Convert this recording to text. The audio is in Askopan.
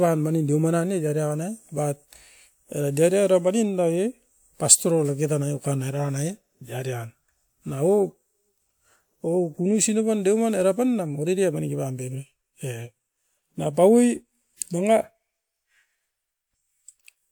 manin deuman an ne dere'an na evat era dea'da era banin dai'e pastrol oke tanai okan era nai dea di'an nau'o o kunuisi noven deuman era pan nam holide apaniki pandoi no, e. Na paui deuma